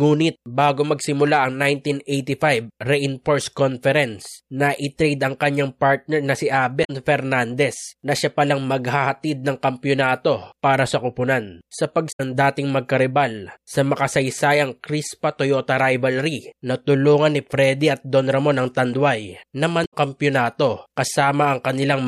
Ngunit bago magsimula ang 19 1985 Reinforce Conference na itrade ang kanyang partner na si Abet Fernandez na siya palang maghahatid ng kampyonato para sa kupunan. Sa ng dating magkaribal sa makasaysayang Crispa Toyota rivalry natulungan ni Freddy at Don Ramon ang Tandway na manalo kampyonato kasama ang kanilang